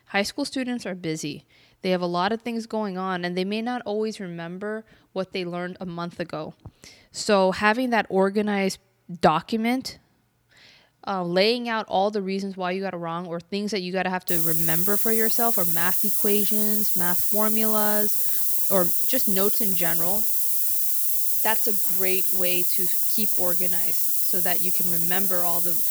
High school students are busy. They have a lot of things going on and they may not always remember what they learned a month ago. So, having that organized document, uh, laying out all the reasons why you got it wrong or things that you got to have to remember for yourself or math equations, math formulas, or just notes in general, that's a great way to keep organized so that you can remember all the